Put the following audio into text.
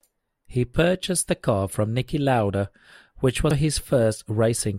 He purchased the car from Niki Lauda, which was his first racing